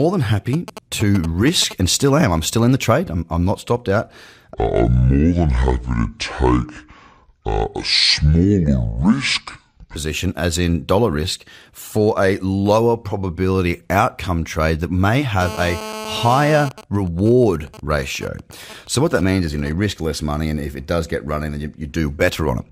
than happy to risk and still am. I'm still in the trade. I'm, I'm not stopped out. Uh, I'm more than happy to take uh, a smaller risk position, as in dollar risk, for a lower probability outcome trade that may have a higher reward ratio. So what that means is you know you risk less money, and if it does get running, then you, you do better on it.